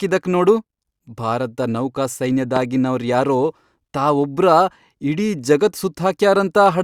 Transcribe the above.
ಇದಕ್ಕ್ ನೋಡು ಭಾರತ್ದ ನೌಕಾಸೈನ್ಯದಾಗಿನವರ್ ಯಾರೋ ತಾವೊಬ್ರ ಇಡೀ ಜಗತ್ ಸುತ್ತ್ಹಾಕ್ಯಾರಂತ